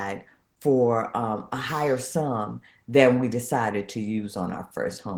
for um, a higher sum than we decided to use on our first home.